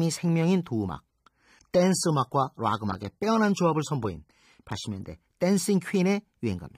생명인 도음악, 댄스 음악과 락 음악의 빼어난 조합을 선보인 80년대 댄싱 퀸의 유행가입니다.